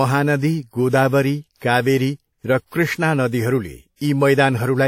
महानदी, गोदावरी, कावेरी र कृष्णा नदीहरूले यी मैदानहरूलाई